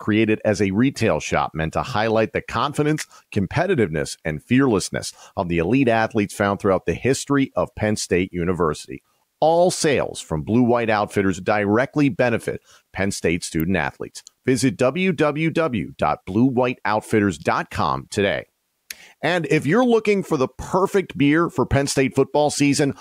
created as a retail shop meant to highlight the confidence, competitiveness, and fearlessness of the elite athletes found throughout the history of Penn State University. All sales from Blue White Outfitters directly benefit Penn State student athletes. Visit www.bluewhiteoutfitters.com today. And if you're looking for the perfect beer for Penn State football season,